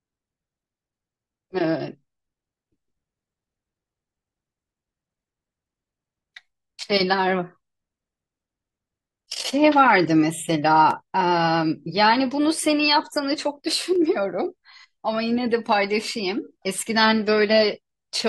E, şeyler Şey vardı mesela, em, yani bunu senin yaptığını çok düşünmüyorum ama yine de paylaşayım. Eskiden böyle